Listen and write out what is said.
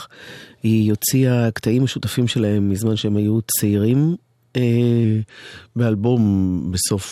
היא הוציאה קטעים משותפים שלהם מזמן שהם היו צעירים, אה, באלבום בסוף